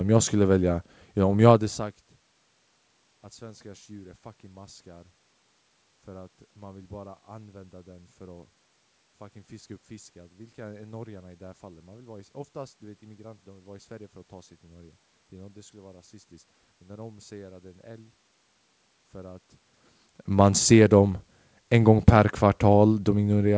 om jag skulle välja, om jag hade sagt att svenskars djur är fucking maskar för att man vill bara använda den för att fucking fiska upp fisk. vilka är norrarna i det här fallet? Man vill vara i, oftast, du vet immigranter, de vill vara i Sverige för att ta sig till Norge. You know, det skulle vara rasistiskt. Men när de säger att det är en älg för att man ser dem en gång per kvartal, de ignorerar